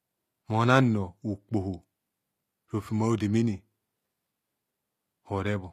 mona nnor okpoho rofem odemene orebho